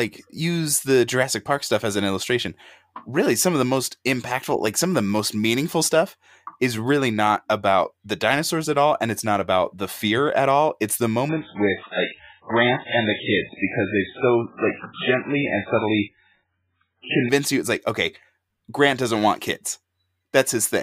like use the Jurassic Park stuff as an illustration, really some of the most impactful, like some of the most meaningful stuff is really not about the dinosaurs at all and it's not about the fear at all it's the moments with like grant and the kids because they've so like gently and subtly convince you it's like okay grant doesn't want kids that's his thing